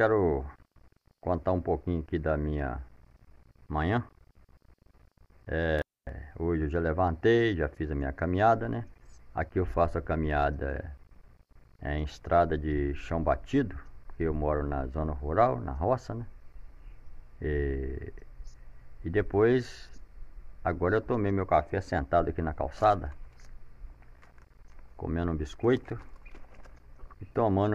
quero contar um pouquinho aqui da minha manhã. É, hoje eu já levantei, já fiz a minha caminhada, né? Aqui eu faço a caminhada é, em estrada de chão batido, porque eu moro na zona rural, na roça, né? E, e depois, agora eu tomei meu café sentado aqui na calçada, comendo um biscoito e tomando